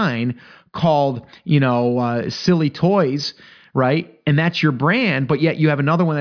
line called, you know, uh, Silly Toys, right? And that's your brand, but yet you have another one